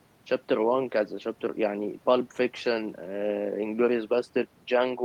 شابتر 1 كذا شابتر يعني بالب فيكشن انجلوريوس باستر جانجو